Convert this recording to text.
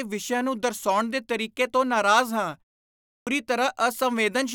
ਵਿਸ਼ਿਆਂ ਨੂੰ ਦਰਸਾਉਣ ਦੇ ਤਰੀਕੇ ਤੋਂ ਨਾਰਾਜ਼ ਹਾਂ। ਪੂਰੀ ਤਰ੍ਹਾਂ ਅਸੰਵੇਦਨਸ਼ੀਲ